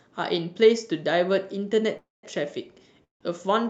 are in place to divert Internet traffic if one